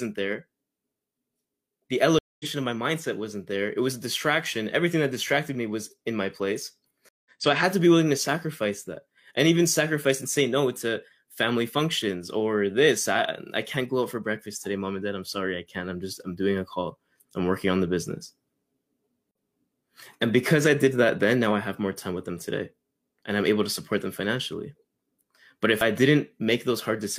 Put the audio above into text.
wasn't there. The elevation of my mindset wasn't there. It was a distraction. Everything that distracted me was in my place. So I had to be willing to sacrifice that and even sacrifice and say no to family functions or this. I, I can't go out for breakfast today, mom and dad. I'm sorry. I can't. I'm just, I'm doing a call. I'm working on the business. And because I did that then, now I have more time with them today and I'm able to support them financially. But if I didn't make those hard